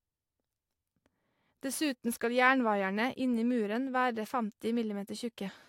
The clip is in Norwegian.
Dessuten skal jernvaierne inni muren være 50 mm tjukke.